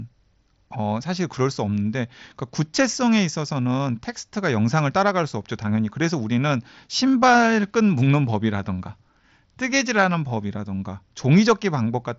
어, 사실 그럴 수 없는데 그 구체성에 있어서는 텍스트가 영상을 따라갈 수 없죠 당연히 그래서 우리는 신발끈 묶는 법이라던가 뜨개질하는 법이라던가 종이접기 방법 같은